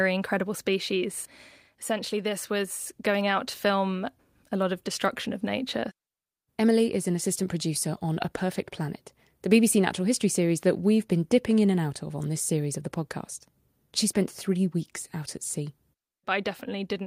incredible species. Essentially, this was going out to film a lot of destruction of nature. Emily is an assistant producer on A Perfect Planet, the BBC Natural History series that we've been dipping in and out of on this series of the podcast. She spent three weeks out at sea. But I definitely didn't